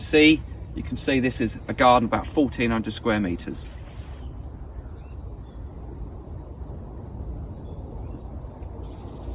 see, you can see this is a garden about 1400 square meters.